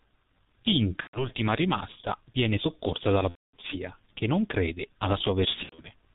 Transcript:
Pink l'ultima rimasta, viene soccorsa dalla polizia, che non crede alla sua versione.